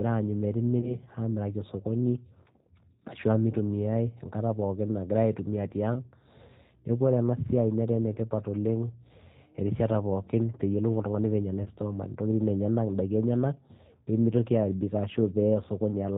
eyai osokonii ashua ituu enyai tiang neekuu etaa enetipat oleng enkataa pookin nagirae ai store mali peyiee eyai osokoni